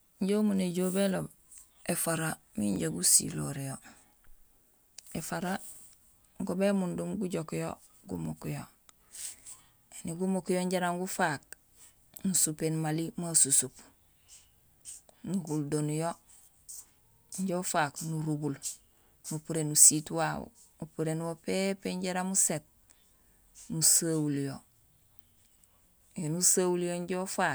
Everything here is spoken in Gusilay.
Injé umu néjool béloob éfara minja gusiloor yo, éfara go bémundum gujook yo gumuk yo, éni gumuk yo jaraam gufaak, nusupéén mali ma susuup, nuhuldo niyo injo ufaak nurubul, nupuréén usiit wawu, upuréén wo pépé jaraam uséét, nusahul yo. Ēni usahul jo ufaak,